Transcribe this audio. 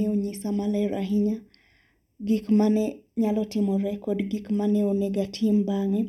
ne onyisa maler ahinya gik mane nyalo timore kod gik mane onego atim bang'e